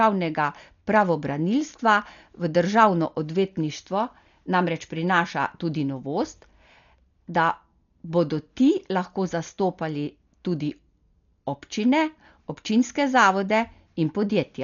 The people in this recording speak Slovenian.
državnega pravobranilstva v državno odvetništvo namreč prinaša tudi novost, da bodo ti lahko zastopali tudi občine, občinske zavode in podjetja.